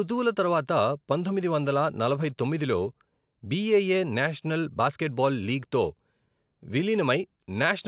ఋతువులు తరువాత, పంతొమ్మిది వందల నలభై తొమ్మిదిలో, బిఏఏ నేషనల్ బాస్కెట్బాల్ లీగ్తో విలీనమై నేషనల్